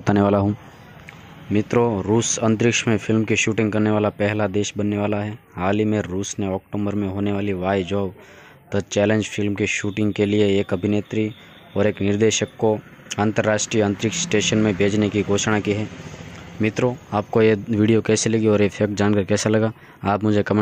बताने वाला हूँ मित्रों रूस अंतरिक्ष में फिल्म की शूटिंग करने वाला पहला देश बनने वाला है हाल ही में रूस ने अक्टूबर में होने वाली Y job the challenge film की शूटिंग के लिए एक अभिनेत्री और एक निर्देशक को अंतर्राष्ट्रीय अंतरिक्ष स्टेशन में भेजने की घोषणा की है मित्रों आपको ये वीडियो कैसी लगी और ये फैक्ट जानकर कैसा लगा आप मुझे कमेंट